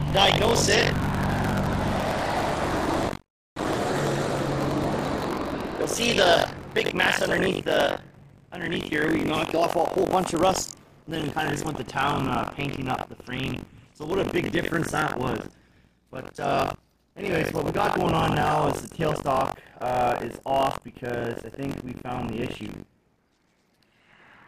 diagnose it. You'll see the big mess underneath the underneath here. We knocked off a whole bunch of rust and then we kind of just went to town uh, painting up the frame. So what a big difference that was. But uh, anyways, what we got going on now is the tailstock uh, is off because I think we found the issue.